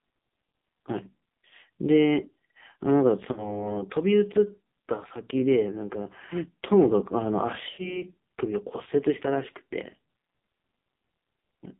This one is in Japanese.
はい。で、あなんかその、飛び移った先で、なんか、トムが、あの、足首を骨折したらしくて、